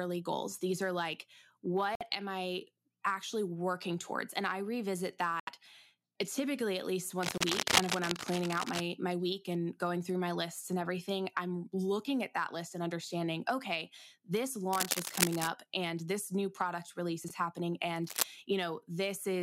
goals. These are like, what am I actually working towards? And I revisit that it's typically at least once a week kind of when i'm planning out my my week and going through my lists and everything i'm looking at that list and understanding okay this launch is coming up and this new product release is happening and you know this